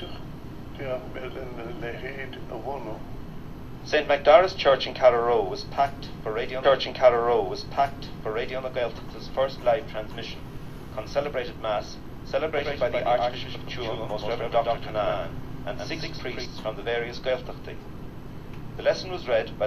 St. Mac Dara's Church in Carrow was packed for Radio na first live transmission, concelebrated Mass, celebrated by the Archbishop of Tuam, Most Reverend Dr. Cunnane, and six priests from the various Gaeltachti. The lesson was read by